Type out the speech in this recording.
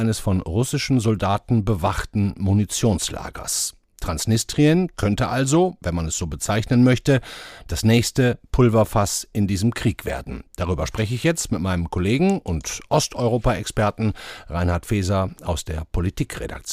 eines von russischen Soldaten bewachten Munitionslagers. Transnistrien könnte also, wenn man es so bezeichnen möchte, das nächste Pulverfass in diesem Krieg werden. Darüber spreche ich jetzt mit meinem Kollegen und Osteuropa-Experten Reinhard Feser aus der Politikredaktion.